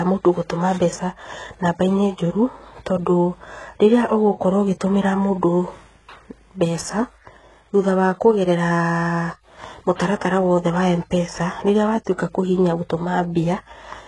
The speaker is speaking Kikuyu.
mũndũ gũtũma mbeca namba-inĩ njũru, tondũ, rĩrĩa ũgũkorwo gĩtũmĩra mũndũ mbeca, thũtha wa kũgerera mũtaratara wothe wa M-pesa, rĩrĩa watuĩka kũhihinya gũtũma mbia,